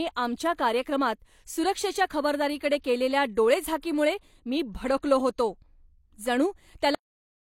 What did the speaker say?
आमच्या कार्यक्रमात सुरक्षेच्या खबरदारीकडे केलेल्या डोळेझाकीमुळे मी भडकलो होतो. जणू त्याला